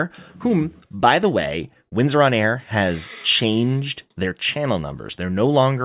whom, by the way, Windsor on Air has changed their channel numbers. They're no longer